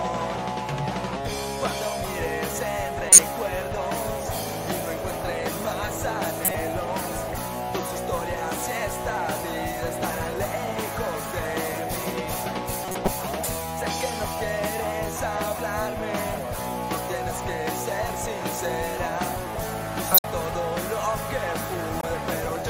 Cuando mires en recuerdos y no encuentres más anhelos, tus historias y esta vida estarán lejos de mí. Sé que no quieres hablarme, no tienes que ser sincera. De todo lo que pude, pero